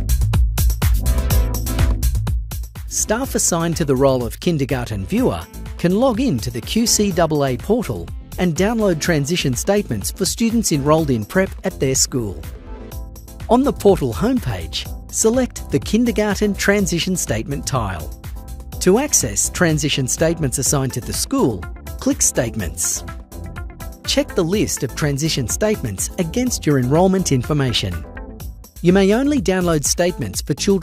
Staff assigned to the role of Kindergarten Viewer can log in to the QCAA portal and download transition statements for students enrolled in Prep at their school. On the portal homepage, select the Kindergarten Transition Statement tile. To access transition statements assigned to the school, click Statements. Check the list of transition statements against your enrolment information. You may only download statements for children